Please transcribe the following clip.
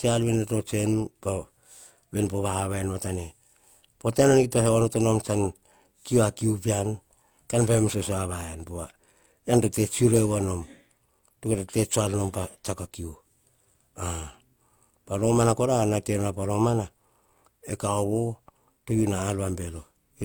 tsi ar vei nene tsotsoe nu, veni po vavaen vatane. Po taim nan kita va onoto nom tsan kiu, a kiu pean ka baim soso a vaen. Pova, ean to pe te tsi rue ovei nom, kita te tsuar nom pa kiu. Pa romana kora, ar to te nor pa romana, kauvo, to u na ar va bero